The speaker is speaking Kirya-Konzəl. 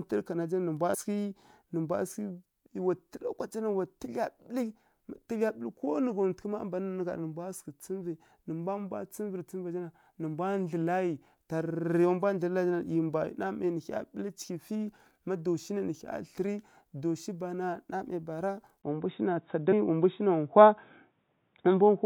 ntǝntǝrǝ kanaji, nǝ mbwa sǝghǝ, nǝ mbwa sǝghǝ, wa tǝdlya ɓǝlǝ, tǝdlya ɓǝlǝ ko nǝ gha ntughǝ má a mban nǝ nǝ́ gha ɗa nǝ mbwa sǝghǝ tsǝmvǝ nǝ mba-mba tsǝmvǝ, tsǝmva zha, nǝ mbwa ndlǝ layi tarǝrǝrǝ, má mbwa ndlǝrǝ laya zha na, ˈyi mbwa namai nǝ hya ɓǝlǝ cighǝfǝ, ma dawshi na, nǝ hya thlǝrǝ, dashi bana, namai bara, wa mbu shi na tsa dangǝ, wa mbu shi na mpá. Má mbwa nho